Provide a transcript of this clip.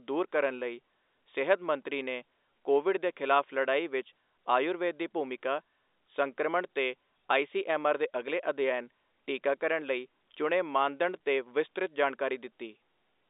ਦੂਰ ਕਰਨ ਲਈ, ਸਿਹਤ ਮੰਤਰੀ ਨੇ ਕੋਵਿਡ ਦੇ ਖ਼ਿਲਾਫ਼ ਲੜਾਈ ਵਿੱਚ ਆਯੁਰਵੇਦ ਦੀ ਭੂਮਿਕਾ, ਸੰਕ੍ਰਮਣ ਤੇ ਆਈਸੀਐੱਮਆਰ ਦੇ ਅਗਲੇ ਅਧਿਐਨ, ਟੀਕਾਕਰਨ ਲਈ ਚੁਣੇ ਮਾਨਦੰਡ ਤੇ ਵਿਸਤ੍ਰਤ ਜਾਣਕਾਰੀ ਦਿੱਤੀ।